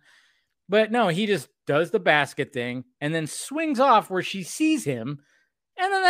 but no, he just does the basket thing and then swings off where she sees him, and then